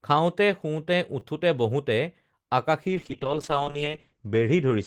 খাওঁতে শুওঁতে উঠোঁতে বহোঁতে আকাশীৰ শীতল চাৱনিয়ে বেঢ়ি ধৰিছিল